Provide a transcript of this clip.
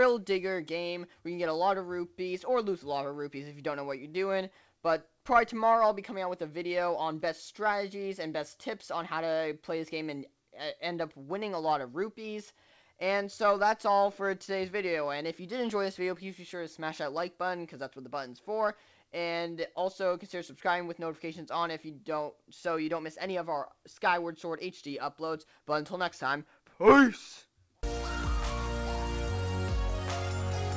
Digger game, where you can get a lot of rupees, or lose a lot of rupees if you don't know what you're doing. But probably tomorrow I'll be coming out with a video on best strategies and best tips on how to play this game and uh, end up winning a lot of rupees. And so that's all for today's video. And if you did enjoy this video, please be sure to smash that like button because that's what the button's for. And also consider subscribing with notifications on if you don't, so you don't miss any of our Skyward Sword HD uploads. But until next time, peace!